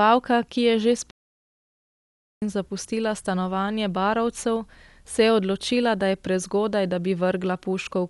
Tekmovalka, ki je že in zapustila stanovanje barovcev, se je odločila, da je prezgodaj, da bi vrgla puško v